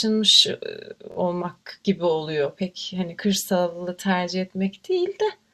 taşınmış e, olmak gibi oluyor. Pek hani kırsalı tercih etmek değil